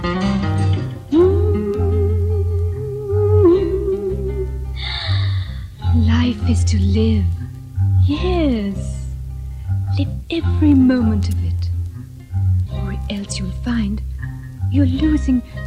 every moment of it. Or else you'll find you're losing